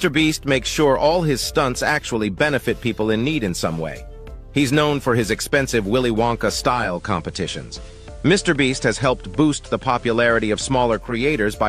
Beast makes sure all his stunts actually benefit people in need in some way. He's known for his expensive Willy Wonka-style competitions. Mr. Beast has helped boost the popularity of smaller creators by